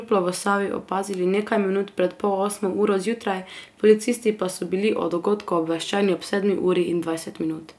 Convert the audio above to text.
truplo v Savi opazili nekaj minut pred pol osmo uro zjutraj, policisti pa so bili o dogodku obveščeni ob sedmi uri in dvajset minut.